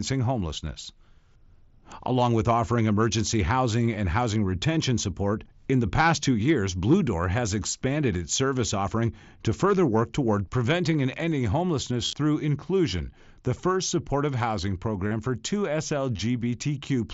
homelessness. Along with offering emergency housing and housing retention support, in the past two years, Blue Door has expanded its service offering to further work toward preventing and ending homelessness through inclusion, the first supportive housing program for two SLGBTQ